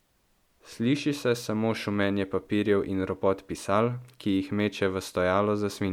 Sliši se samo šumenje papirjev in ropot pisal, ki jih meče v stojalo za